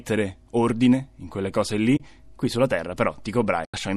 mettere ordine in quelle cose lì Qui sulla Terra però Tico Brahe lasciò